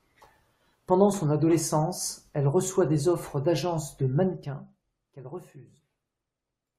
Pendant son adolescence elle reçoit des offres d'agences de mannequins qu'elle refuse.